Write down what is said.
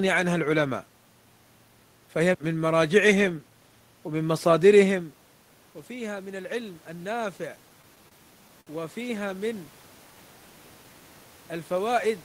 عنها العلماء فهي من مراجعهم ومن مصادرهم وفيها من العلم النافع وفيها من الفوائد